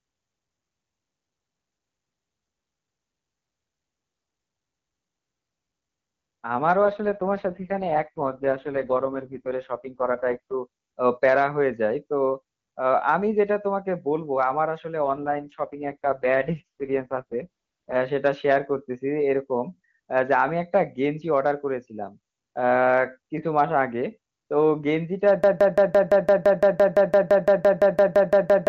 আমারও আসলে তোমার সাথে এখানে একমত যে আসলে গরমের ভিতরে শপিং করাটা একটু আহ, প্যারা হয়ে যায় তো আহ, আমি যেটা তোমাকে বলবো আমার আসলে অনলাইন শপিং একটা ব্যাড এক্সপিরিয়েন্স আছে আহ, সেটা শেয়ার করতেছি এরকম আহ, যে আমি একটা গেঞ্জি অর্ডার করেছিলাম আহ, কিছু মাস আগে তো গেঞ্জিটা